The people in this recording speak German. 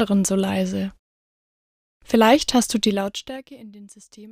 anderen so leise? Vielleicht hast du die Lautstärke in den